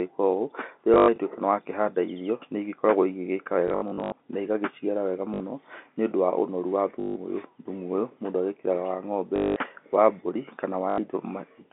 ũũ nĩ wagĩtuĩka wakĩhanda irio nĩigĩkoragwo igĩgĩka wega mũno na igagĩciara wega mũno nĩũndũ wa ũnoru wa thumu ũyũ mũndũ agĩkĩraga wa ngombe, wa mbũri kana wa indo